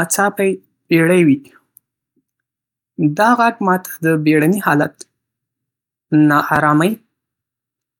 ناڅاپي بیړۍ وي. دا غږ ما ته د بیړني حالت، ناارامۍ،